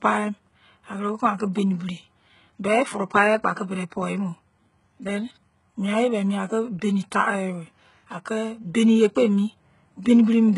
puwaiyai amene kon akibo bene beri furu puwaiyai kpo aki bedei poimo then bianye bei mi aki beniye kpo mi, beni beri